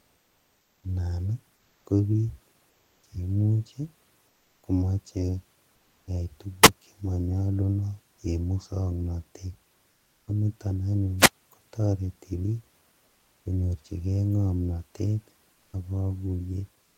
anan ko biik cheimuch komoche koyaii tukuk chemonyolunot en muswoknotet, koniton anyun kotoreti biik konyorchikee ng'omnotet ak kokuyeet